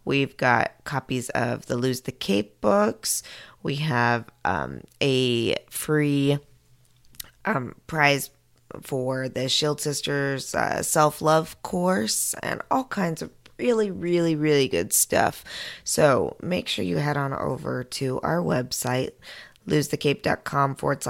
We've got copies of the Lose the Cape books. We have um, a free um, prize for the Shield Sisters uh, self love course and all kinds of really, really, really good stuff. So make sure you head on over to our website, losethecape.com forward